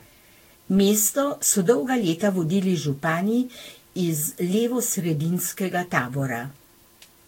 Mesto so dolga leta vodili župani iz levosredinskega tabora.